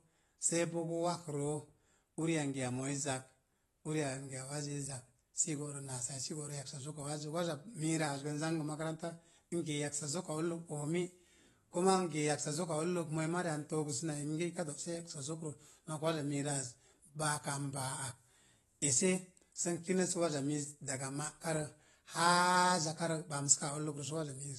see bogo wak roo. Uri yangiya mooi zak, uriyangi ya wazzəi zak, si i go̱'rə naasa as si go̱'rə yaks zoka wazzək. Waza miirə az ga n zangə makaranta, n gee yaksa zoka ullək oomi, kuma n gee yaksa zoka ullək. Moo ii mariya n to̱o̱gəsən ai minge ika do̱'se yaksa zok rə nok, waza miriə az, baaka n baa ak ese sən kinə sə waza miiz daga ma'karə haa zakarə bəsaa ulləkrə sə waza miiz